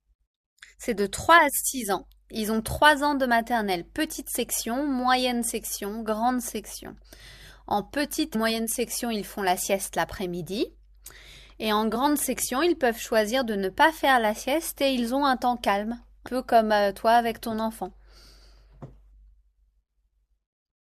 C'est de 3 à 6 ans. Ils ont 3 ans de maternelle, petite section, moyenne section, grande section. En petite moyenne section, ils font la sieste l'après-midi. Et en grande section, ils peuvent choisir de ne pas faire la sieste et ils ont un temps calme, peu comme euh, toi avec ton enfant.